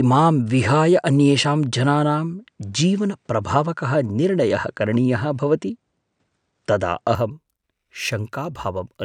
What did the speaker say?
मां विहाय अन्येषाम् जनानां जीवनप्रभावकः निर्णयः करणीयः भवति तदा अहं शङ्काभावम्